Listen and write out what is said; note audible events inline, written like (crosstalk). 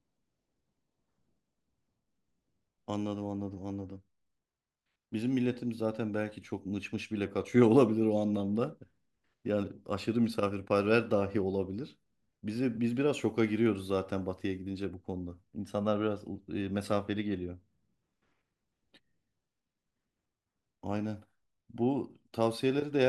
Anladım anladım anladım. Bizim milletimiz zaten belki çok mıçmış bile kaçıyor (laughs) olabilir o anlamda. Yani aşırı misafirperver dahi olabilir. Bizi biz biraz şoka giriyoruz zaten batıya gidince bu konuda. İnsanlar biraz e, mesafeli geliyor. Aynen. Bu tavsiyeleri